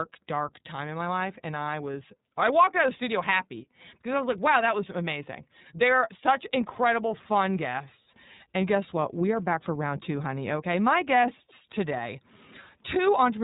dark time in my life. And I was I walked out of the studio happy because I was like, wow, that was amazing. They're such incredible, fun guests. And guess what? We are back for round two, honey. Okay. My guests today, two